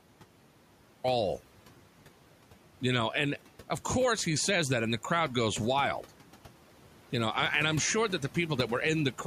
out control. You know, and of course he says that, and the crowd goes wild. You know, I, and I'm sure that the people that were in the